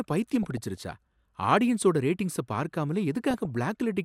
பைத்தியம் பிடிச்சிருச்சா? ஆடியன்ஸோட ரேட்டிங்ஸ பார்க்காமலே எதுக்காக பிளாக்ல